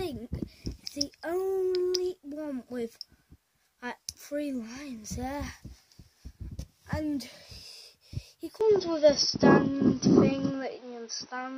think, the only one with like three lines there. And he comes with a stand thing that you can stand